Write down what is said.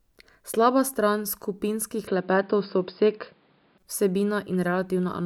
Slaba stran skupinskih klepetov so obseg, vsebina in relativna